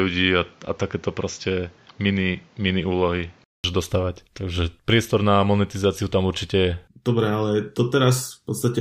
ľudí a, a takéto proste mini, mini úlohy môžeš dostávať. Takže priestor na monetizáciu tam určite je. Dobre, ale to teraz v podstate